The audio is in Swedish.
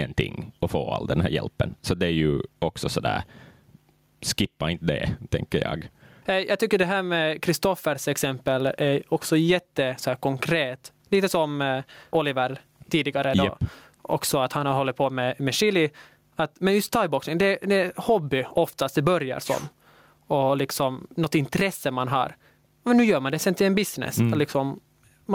ingenting och få all den här hjälpen. Så det är ju också sådär, skippa inte det, tänker jag. Eh, jag tycker det här med Kristoffers exempel är också jätte så här, konkret. Lite som eh, Oliver tidigare då. Yep. Också att han har hållit på med, med chili. Att, men just thaiboxning, det, det är hobby oftast, det börjar som. Och liksom något intresse man har. Men nu gör man det sen till en business. Mm. Liksom,